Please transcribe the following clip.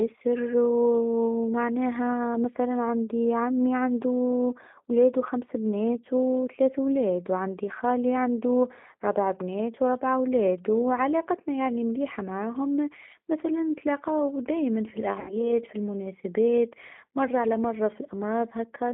ياسر ومعناها مثلا عندي عمي عنده وليده خمس بنات وثلاث اولاد وعندي خالي عنده ربع بنات وربع اولاد وعلاقتنا يعني منيحه معاهم مثلا نتلاقاو دائما في الاعياد في المناسبات مره علي مره في الامراض هكا